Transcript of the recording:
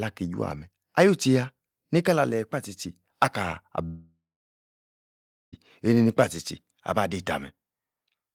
alakeijuah meh oyui-tchi-yah nika-la-leyi kpah tchi-tchi akaph tchi-tchi abah-dei-ta meh,